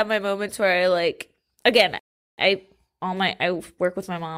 my moments where I like again, I all my I work with my mom,